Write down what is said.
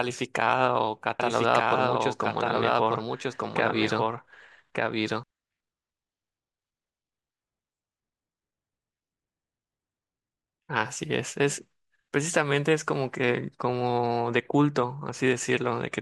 calificada o catalogada por muchos como la mejor que ha habido. Así es. Es precisamente es como que como de culto, así decirlo, de que